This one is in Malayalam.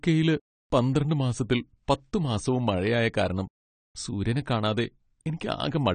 യു.കെ.യില് പന്ത്രണ്ട് മാസത്തിൽ പത്ത് മാസവും മഴയായ കാരണം സൂര്യനെ കാണാതെ എനിക്കാകെ